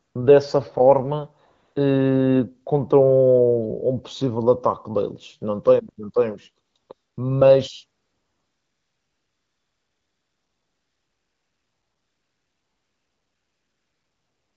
dessa forma eh, contra um, um possível ataque deles. Não temos, não temos. Mas